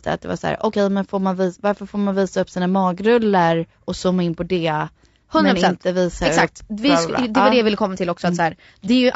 att det var så här, okej okay, men får man visa, varför får man visa upp sina magrullar och zooma in på det 100%. men inte visa Exakt. upp... det var det jag ville komma till också. Att mm. så här, det är ju